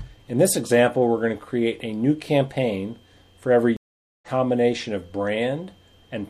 In this example, we're going to create a new campaign for every combination of brand and